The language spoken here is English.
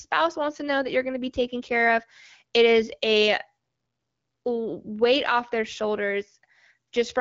spouse wants to know that you're going to be taken care of. It is a weight off their shoulders just